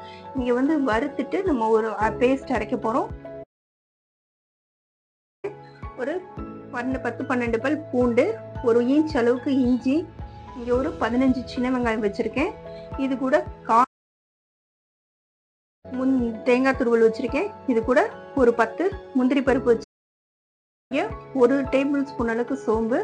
இங்கே வந்து வறுத்துட்டு நம்ம ஒரு பேஸ்ட் அரைக்க போகிறோம் ஒரு பன்னெண்டு பத்து பன்னெண்டு பல் பூண்டு ஒரு இன்ச் அளவுக்கு இஞ்சி இங்கே ஒரு பதினஞ்சு சின்ன வெங்காயம் வச்சுருக்கேன் இது கூட கா முன் தேங்காய் துருவல் வச்சுருக்கேன் இது கூட ஒரு பத்து முந்திரி பருப்பு இங்கே ஒரு டேபிள் ஸ்பூன் அளவுக்கு சோம்பு